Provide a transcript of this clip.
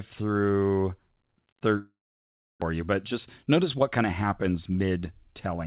through 13 for you but just notice what kind of happens mid telling